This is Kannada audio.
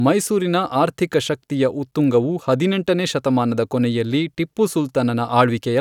ಮೈಸೂರಿನ ಆರ್ಥಿಕ ಶಕ್ತಿಯ ಉತ್ತುಂಗವು, ಹದಿನೆಂಟನೇ ಶತಮಾನದ ಕೊನೆಯಲ್ಲಿ ಟಿಪ್ಪು ಸುಲ್ತಾನನ